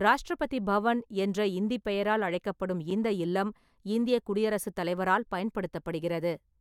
'ராஷ்டிரபதி பவன்' என்ற இந்திப் பெயரால் அழைக்கப்படும் இந்த இல்லம் இந்தியக் குடியரசுத் தலைவரால் பயன்படுத்தப்படுகிறது.